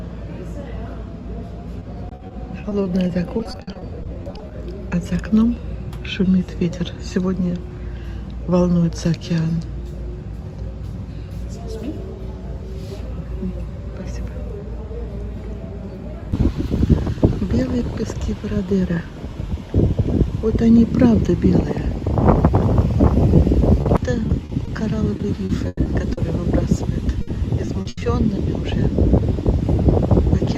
Холодная закуска, а за окном шумит ветер. Сегодня волнуется океан. Спасибо. Белые пески Бородера. Вот они правда белые. Это коралловые рифы, которые выбрасывают измельченными уже в